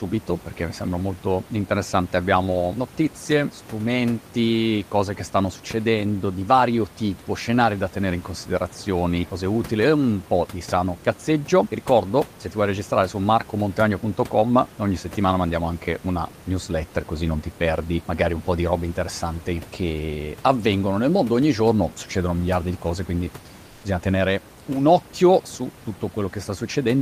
subito perché mi sembra molto interessante. Abbiamo notizie, strumenti, cose che stanno succedendo di vario tipo, scenari da tenere in considerazione, cose utili e un po' di sano cazzeggio. Ti ricordo, se ti vuoi registrare su marcomonteagno.com, ogni settimana mandiamo anche una newsletter così non ti perdi magari un po' di robe interessanti che avvengono nel mondo ogni giorno. Succedono miliardi di cose quindi bisogna tenere un occhio su tutto quello che sta succedendo